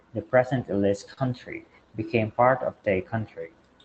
the present Ellis County became part of Day County.